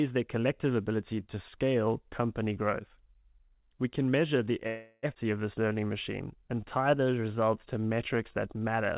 their collective ability to scale company growth. We can measure the efficacy of this learning machine and tie those results to metrics that matter